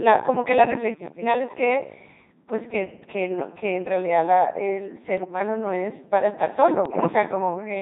la, como que la reflexión final es que, pues que, que, no, que en realidad la- el ser humano no es para estar solo, bueno, o sea, como que,